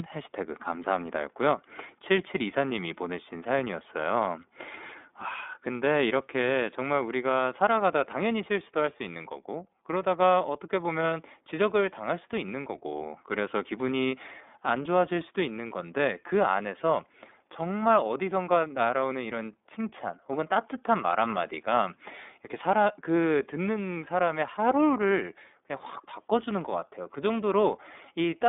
해시태그 감사합니다였고요. 7724님이 보내주신 사연이었어요. 아, 근데 이렇게 정말 우리가 살아가다 당연히 실수도 할 수 있는 거고, 그러다가 어떻게 보면 지적을 당할 수도 있는 거고, 그래서 기분이 안 좋아질 수도 있는 건데, 그 안에서 정말 어디선가 날아오는 이런 칭찬 혹은 따뜻한 말 한마디가 이렇게 살아 그 듣는 사람의 하루를 그냥 확 바꿔주는 것 같아요. 그 정도로 이